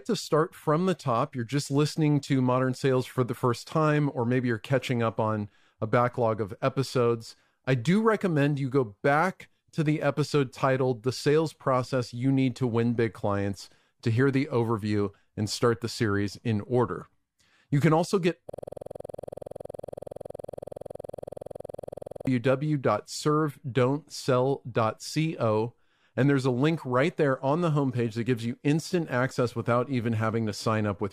to start from the top, you're just listening to Modern Sales for the first time, or maybe you're catching up on a backlog of episodes, I do recommend you go back to the episode titled The Sales Process You Need to Win Big Clients to hear the overview and start the series in order. You can also get www.servedon'tsell.co and there's a link right there on the homepage that gives you instant access without even having to sign up with